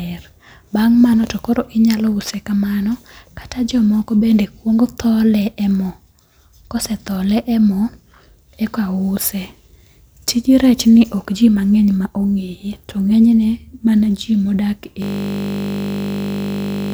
Bang' mano to koro inyalo use kamano. Kata jomoko bende kwongo thole e mo. Kose thole e mo eka use. Tij rech ni ok ji mang'eny ma ong'eye. To ng'enyne mana ji modak e lupo